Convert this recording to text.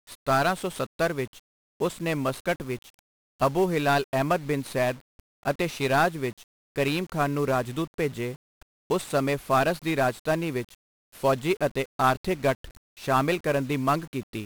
ਸਤਾਰਾਂ ਸੌ ਸੱਤਰ ਵਿੱਚ ਉਸ ਨੇ ਮਸਕਟ ਵਿੱਚ Abu Hilal Ahmad bin Said ਅਤੇ ਸ਼ਿਰਾਜ਼ ਵਿੱਚ ਕਰੀਮ ਖਾਨ ਨੂੰ ਰਾਜਦੂਤ ਭੇਜੇ, ਉਸ ਸਮੇਂ ਫ਼ਾਰਸ ਦੀ ਰਾਜਧਾਨੀ ਵਿੱਚ ਫ਼ੌਜੀ ਅਤੇ ਆਰਥਿਕ ਗੱਠ ਸ਼ਾਮਿਲ ਕਰਨ ਦੀ ਮੰਗ ਕੀਤੀ।